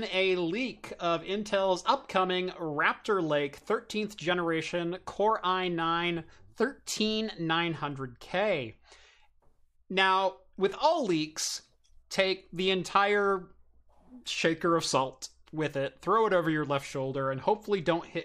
a leak of Intel's upcoming Raptor Lake 13th generation Core i9 13900K. Now, with all leaks, take the entire shaker of salt with it, throw it over your left shoulder, and hopefully don't hit